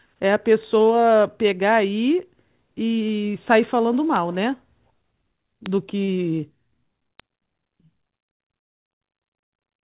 é a pessoa pegar aí e sair falando mal, né? Do que,